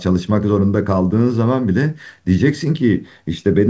çalışmak zorunda kaldığın zaman bile diyeceksin ki işte